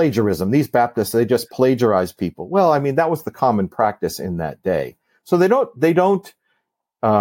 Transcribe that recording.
plagiarism. These Baptists they just plagiarize people. Well, I mean that was the common practice in that day. So they don't they don't